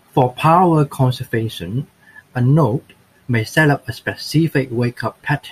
For power conservation, a node may set up a specific wake up pattern.